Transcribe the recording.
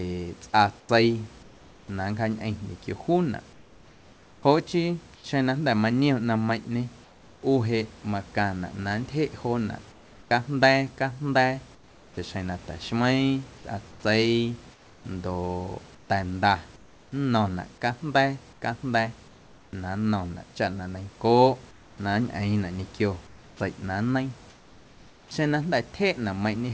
eeꞌ tsꞌatseii na nncjaañꞌeⁿ ñequio juunaꞌ joꞌ chii xeⁿ na jnda̱ maniom ꞌnaⁿꞌmeiⁿꞌñe ꞌu jeꞌ macaⁿnaꞌ na nntyjeꞌ joonaꞌ cajnda̱a̱ cajnda̱a̱ chaꞌxjeⁿ na ta̱xmeiiⁿ, tsꞌatseii ndoꞌ ta̱nda nno̱ⁿnaꞌ cajnda̱a̱ cajnda̱a̱ na nno̱ⁿnaꞌ chaꞌ na neiⁿncooꞌ na nñꞌeeⁿnaꞌ tseiꞌ na nneiiⁿ xeⁿ na jnda̱ tyjeꞌ nameiⁿꞌñe